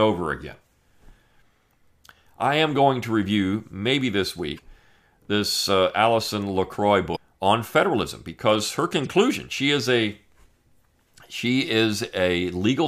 over again. I am going to review, maybe this week, this uh, Alison LaCroix on federalism because her conclusion, she is a she is a legal